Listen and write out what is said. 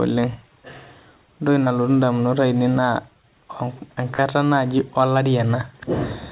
oleng'. Wore entoki nalotu indamunot aiinei naa enkata naaji olari ena.